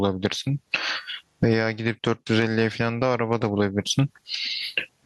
bulabilirsin. Veya gidip 450'ye falan da araba da bulabilirsin.